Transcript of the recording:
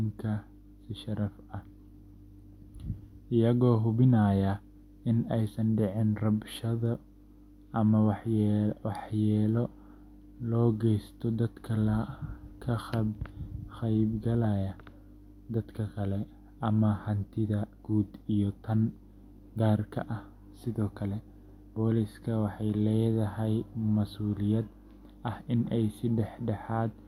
si sharci ah, iyagoo hubinaya in aysan dhicin rabshado ama waxyeello loo geysto dadka ka qaybgalaya, dadka kale, ama hantida guud iyo tan gaarka ah. Sidoo kale, booliska waxay leedahay masuuliyad ah in ay si dhexdhexaad